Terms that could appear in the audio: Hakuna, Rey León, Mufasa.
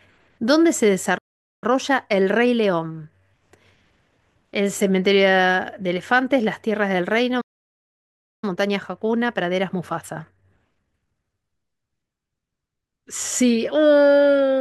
¿Dónde se desarrolla el Rey León? El cementerio de elefantes, las tierras del reino, montañas Hakuna, praderas Mufasa. Sí, uh,